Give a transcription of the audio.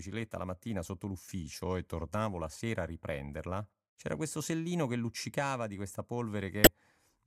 bicicletta la mattina sotto l'ufficio e tornavo la sera a riprenderla, c'era questo sellino che luccicava di questa polvere che,